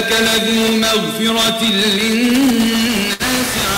لذو مغفرة للناس